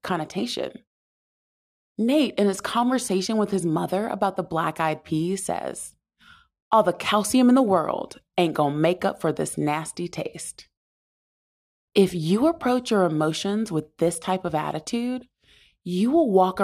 connotation. Nate, in his conversation with his mother about the black eyed peas, says, All the calcium in the world ain't gonna make up for this nasty taste. If you approach your emotions with this type of attitude, you will walk